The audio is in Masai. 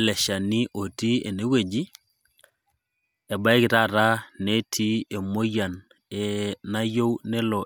ele shani lotii ene wueji, ebaiki taata netii emoyian nayiou nelo